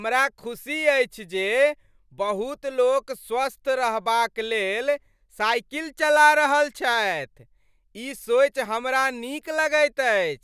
हमरा खुसी अछि जे बहुत लोक स्वस्थ रहबाक लेल साइकिल चला रहल छथि। ई सोचि हमरा नीक लगैत अछि।